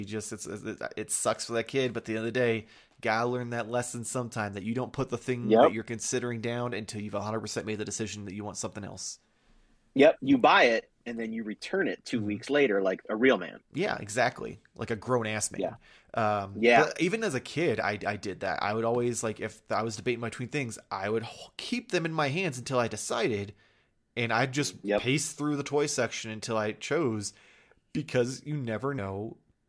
you just it's, it sucks for that kid, but at the end of the day, gotta learn that lesson sometime that you don't put the thing yep. that you're considering down until you've 100 percent made the decision that you want something else. Yep, you buy it and then you return it 2 mm-hmm. weeks later, like a real man. Yeah, exactly, like a grown ass man. Yeah. Um, yeah. even as a kid, I, I did that. I would always like if I was debating between things, I would keep them in my hands until I decided, and I'd just yep. pace through the toy section until I chose, because you never know